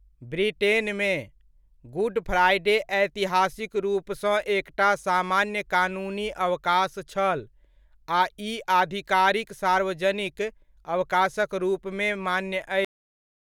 ब्रिटेनमे, Good Friday ऐतिहासिक रूपसँ एकटा सामान्य कानूनी अवकाश छल आ ई आधिकारिक सार्वजनिक अवकाशक रूपमे मान्य